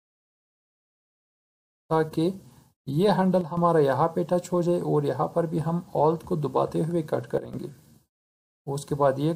ताकि ये हैंडल हमारा यहाँ पे टच हो जाए और यहाँ पर भी हम ऑल्थ को दबाते हुए कट करेंगे उसके बाद ये